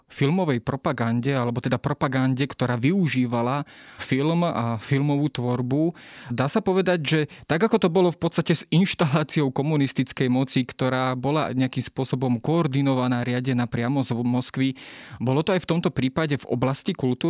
filmovej propagande, alebo teda propagande, ktorá využívala film a filmovú tvorbu, dá sa povedať, že tak ako to bolo v podstate s inštaláciou komunistickej moci, ktorá bola nejakým spôsobom koordinovaná, riadená priamo z Moskvy, bolo to aj v tomto prípade v oblasti kultúry,